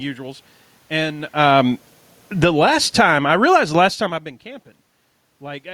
usuals. And um, the last time I realized, the last time I've been camping, like,